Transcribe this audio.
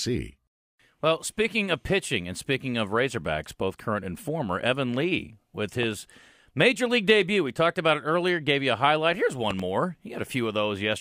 Well, speaking of pitching and speaking of Razorbacks, both current and former, Evan Lee with his major league debut. We talked about it earlier, gave you a highlight. Here's one more. He had a few of those